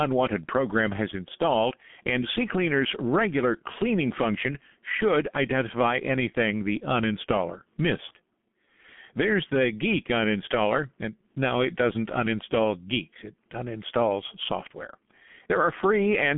unwanted program has installed, and CCleaner's regular cleaning function should identify anything the uninstaller missed. There's the Geek uninstaller, and no, it doesn't uninstall geeks, it uninstalls software. There are free and